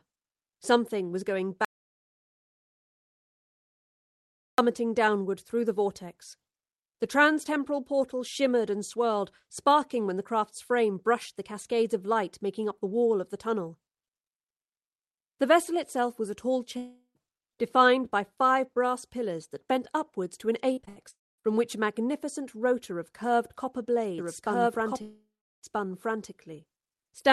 something was going badly plummeting downward through the vortex. The transtemporal portal shimmered and swirled, sparking when the craft's frame brushed the cascades of light making up the wall of the tunnel. The vessel itself was a tall chamber, defined by five brass pillars that bent upwards to an apex from which a magnificent rotor of curved copper blades spun frantically. Standing